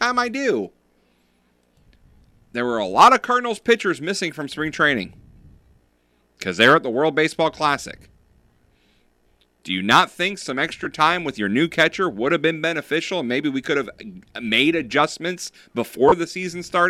time i do there were a lot of Cardinals pitchers missing from spring training because they're at the World Baseball Classic. Do you not think some extra time with your new catcher would have been beneficial? Maybe we could have made adjustments before the season started